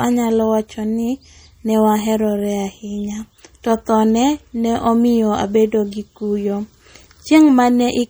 anyalo wacho ni ne waherore ahinya. To thone ne omiyo abedo gi kuyo ,chieng mane